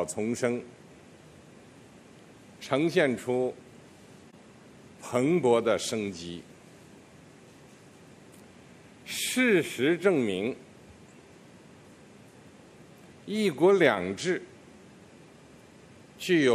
重生，呈现出蓬勃的生机。事实证明，一国两制具